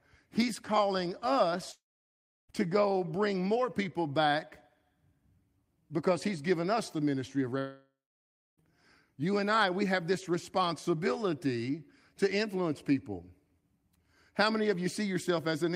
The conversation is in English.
he's calling us to go bring more people back because he's given us the ministry of You and I, we have this responsibility to influence people. How many of you see yourself as an